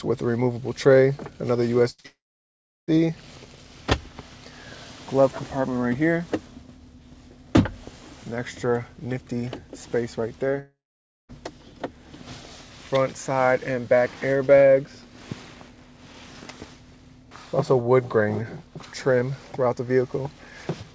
with a removable tray, another USB, USB-C, glove compartment right here, an extra nifty space right there, front, side, and back airbags, also wood grain trim throughout the vehicle.